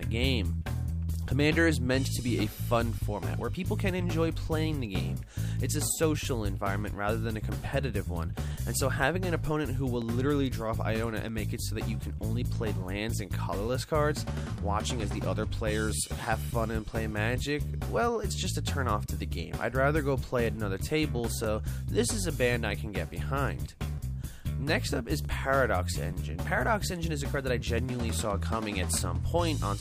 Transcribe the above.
the game. Commander is meant to be a fun format where people can enjoy playing the game. It's a social environment rather than a competitive one, and so having an opponent who will literally drop Iona and make it so that you can only play lands and colorless cards, watching as the other players have fun and play magic, well, it's just a turn off to the game. I'd rather go play at another table, so this is a band I can get behind. Next up is Paradox Engine. Paradox Engine is a card that I genuinely saw coming at some point onto